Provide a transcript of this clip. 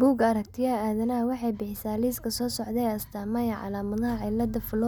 Bugga Aragtiyaha Aadanaha waxay bixisaa liiska soo socda ee astaamaha iyo calaamadaha cillada